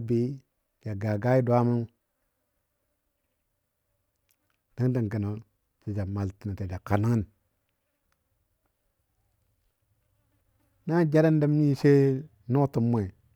bɨɨ ja gagai dwaamo dəng dəng gənɔ sə ja maltəgɔ ja kanəngən nan ja nə dəm nyi sai nɔɔtəm mwe